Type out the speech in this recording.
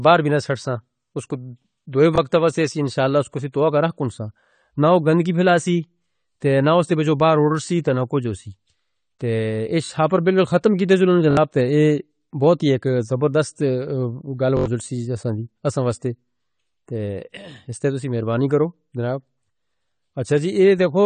بار بھی نہ چھٹ سا اس کو دوئے وقت بس اسی انشاءاللہ اس کو توہ کرا کھون سا نہ وہ گندگی پھیلا سی تے نہ اس تے پر جو بار اڑھ رہی سی تے نہ کوئی جو سی تے اس شاپر بلکل ختم کیتے جنہوں جناب تے یہ بہت یک زبردست گال ہو جڑی سی جیساں دی اساں واستے تے اس تے توسی مربانی کرو جناب۔ اچھا جی یہ دیکھو